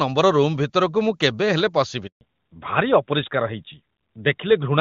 number room ଭିତରକୁ ମୁଁ କେବେ ହେଲେ ପଶିବିନି, ଭାରି ଅପରିଷ୍କାର ହେଇଚି, ଦେଖିଲେ ଘୃଣା